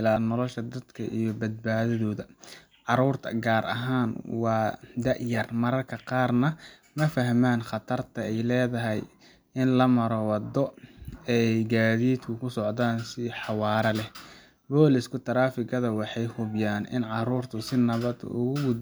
ilaalinta nolosha dadka iyo badbaadadooda. Carruurta, gaar ahaan, waa da’ yar, mararka qaarna ma fahmaan khatarta ay leedahay in la maro waddo ay gaadiidku ku socdaan si xawaare leh. Booliiska taraafikada waxay hubiyaan in carruurtu si nabad ah ugu